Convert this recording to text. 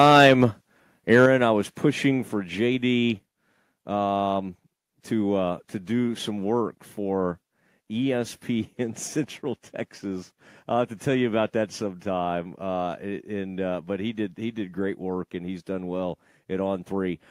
time, Aaron, I was pushing for J.D. Um, to uh, to do some work for ESP in Central Texas. I'll have to tell you about that sometime. Uh, and uh, but he did he did great work, and he's done well at on three.